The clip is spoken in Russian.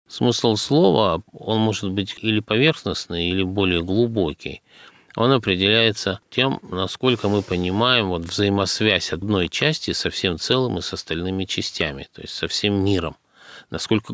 Смысл слова, он может быть или поверхностный, или более глубокий. Он определяется тем, насколько мы понимаем вот взаимосвязь одной части со всем целым и с остальными частями, то есть со всем миром. Насколько